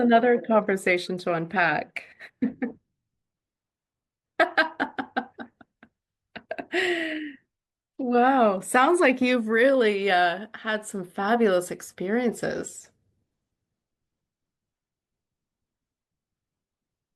another conversation to unpack. Wow. Sounds like you've really uh, had some fabulous experiences.